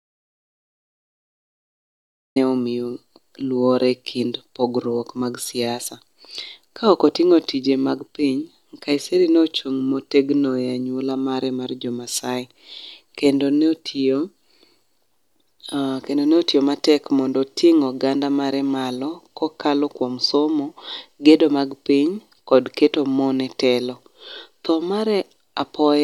omiyo luore ekind pogruok mag siasa. Ka ok otingo weche mag piny, Nkaiserry nochung motegno ne anyuola mare mar jo Maasai kendo notiyo, kendo notiyo matek mondo oting oganda mare malo kokalokuom somo, gedo mar piny kod keto mon e telo. Tho mare apoya